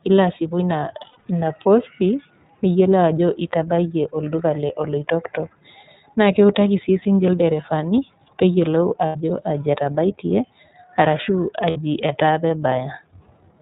nilo asipu ina posti, niyiolou ajo itabaiye olduka le oloitokitok, naa keutaki sii sininche ilderefani peyiolou ajo aji etabaitie, arashu aji etaa pee ebaya.